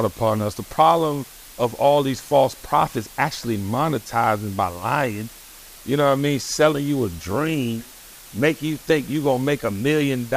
upon us, the problem of all these false prophets actually monetizing by lying, you know what I mean? Selling you a dream, make you think you're gonna make a million